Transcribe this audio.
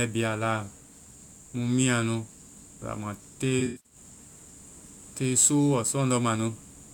bi a láa. Mu miiɛa nu. Mu ta. Mua te-te soou ɔɔ soŋlɔndɔ ma nu.